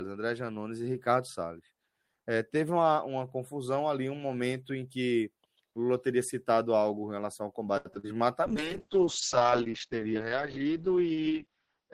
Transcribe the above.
André Janones e Ricardo Salles. É, teve uma, uma confusão ali, um momento em que Lula teria citado algo em relação ao combate ao desmatamento, Salles teria reagido e